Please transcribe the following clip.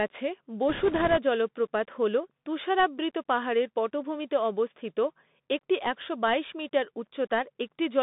কাছে বসুধারা জলপ্রপাত হল তুষারাবৃত পাহাড়ের পটভূমিতে অবস্থিত একটি একশো বাইশ মিটার উচ্চতার একটি